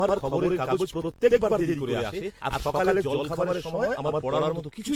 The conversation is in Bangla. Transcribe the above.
আমার খবরের কাগজ প্রত্যেকবার দেরি করে আসে, আর সকালের জলখাবারের সময় আমার পড়ার মতো কিছুই